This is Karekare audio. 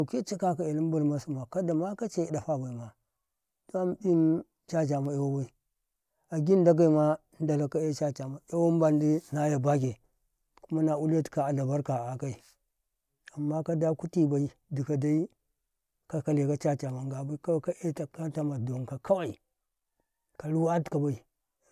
cikaka yali mulmusima kadama kace dafe baima caca ma yawa ba agi ndagema, ndala kayi cacama yawo mendi na yabake kuma na iletu kau albarka akai, amma kada kati bai dikadai ka kale ka caca ma ngabai kawai ka yekata ma donkau kawai, karuwati bai